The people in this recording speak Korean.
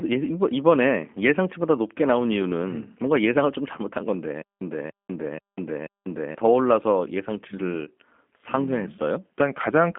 예 이번에 예상치보다 높게 나온 이유는 음. 뭔가 예상을 좀 잘못한 건데 더 올라서 예상치를 음. 상회했어요? 음, 일단 가장